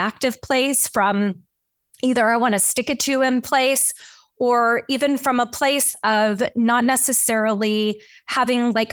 reactive place, from Either I want to stick it to in place or even from a place of not necessarily having like